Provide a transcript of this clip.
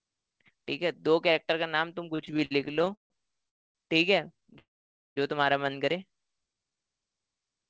ठीक है दो कैरेक्टर का नाम तुम कुछ भी लिख लो ठीक है जो तुम्हारा मन करे